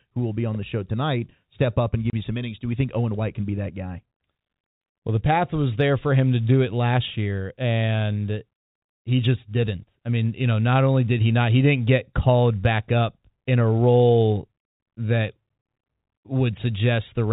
who will be on the show tonight, step up and give you some innings. Do we think Owen White can be that guy? Well, the path was there for him to do it last year, and he just didn't. I mean, you know, not only did he not, he didn't get called back up in a role that would suggest the